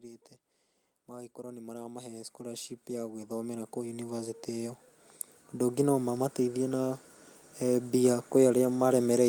mekĩrĩte, magagĩkorwo nĩmaramahe scholarship ya gũgĩthomera yũnibacĩtĩ ĩyo. Ũndũ ũngĩ no mamateithie na mbia, kwĩ arĩa maremereirwo